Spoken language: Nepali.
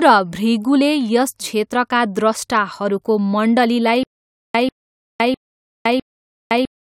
र भृगुले यस क्षेत्रका द्रष्टाहरूको मण्डलीलाई